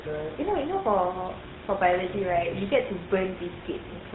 you know you know for for biology right we get to burn biscuits in